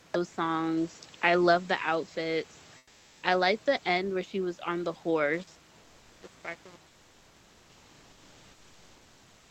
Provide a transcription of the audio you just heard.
those songs i love the outfits i liked the end where she was on the horse the sparkly horse um